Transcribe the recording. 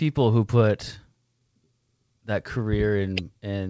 people who put that career and and